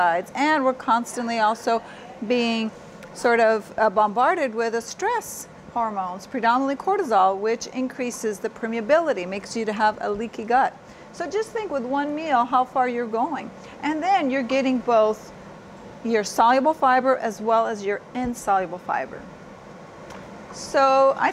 and we're constantly also being sort of uh, bombarded with a stress hormones, predominantly cortisol, which increases the permeability, makes you to have a leaky gut. So just think with one meal how far you're going. And then you're getting both your soluble fiber as well as your insoluble fiber. So I